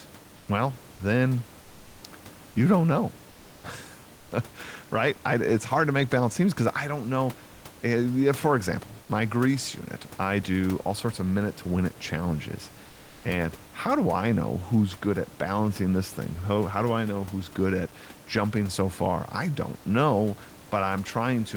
well, then you don't know. right? I, it's hard to make balanced teams because I don't know. Uh, for example, my Greece unit, I do all sorts of minute to win it challenges. And how do I know who's good at balancing this thing? How, how do I know who's good at jumping so far? I don't know, but I'm trying to